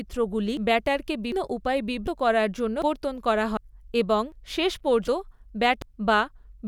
বৈচিত্রগুলি ব্যাটারকে বিভিন্ন উপায়ে বিভ্রান্ত করার জন্য প্রবর্তন করা এবং শেষ পর্যন্ত ব্যাটার বা